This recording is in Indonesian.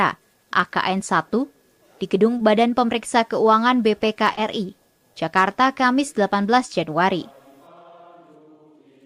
AKN 1 di Gedung Badan Pemeriksa Keuangan BPKRI Jakarta, Kamis 18 Januari.